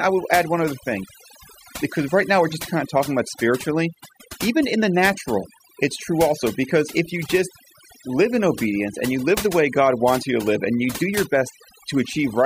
I will add one other thing because right now we're just kind of talking about spiritually, even in the natural, it's true also. Because if you just live in obedience and you live the way God wants you to live and you do your best to achieve